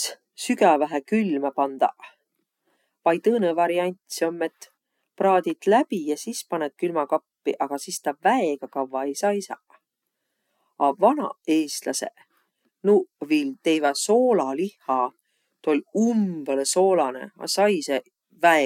sügävähe külmä pandaq. Vai tõõnõ variants om, et praadit läbi ja sis panõt külmäkappi, aga sis ta väega kavva ei saisaq. A vanaq eestläseq, nuuq viil teiväq soolalihha. Tuu oll' umbõlõ soolanõ, a saisõ väega